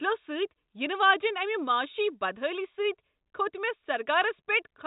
سۭتۍ ینہٕ واجنہ امہ معٲشی بدحٲلی سۭتۍ کھوٚت مےٚ سرکارس پیٹھ